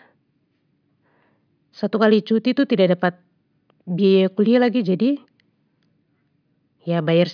satu kali cuti tu tida dapat biaya kuliah lagi jadi, ya bayar